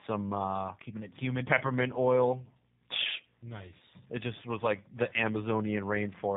some uh, keeping it humid peppermint oil. Nice. It just was like the Amazonian rainforest